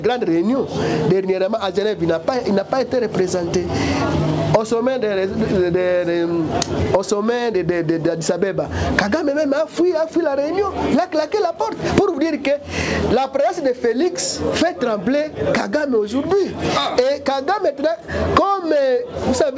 grande réunion. Dernièrement, à Genève, il n'a pas, été représenté. Au sommet de, de, au Abeba, Kagame même a fui, a fui la réunion. Il a claqué la porte pour vous dire que la présence de Félix fait trembler Kagame aujourd'hui. Ah. Et Kagame, maintenant, comme euh, vous savez,